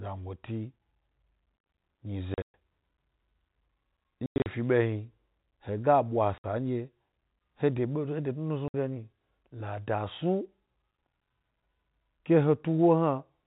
zangoti nyize ndye yi fi ɓe hni, he ga ɓwa sa nɗye he de tnutnu snug e nyi, la da snu k he tugi hna,